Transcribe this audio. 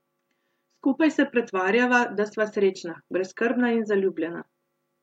Skupaj se pretvarjava, da sva srečna, brezskrbna in zaljubljena.